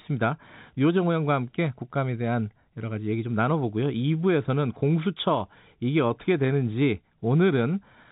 있습니다. 유호정 의원과 함께 국감에 대한 여러 가지 얘기 좀 나눠보고요. 2부에서는 공수처, 이게 어떻게 되는지, 오늘은,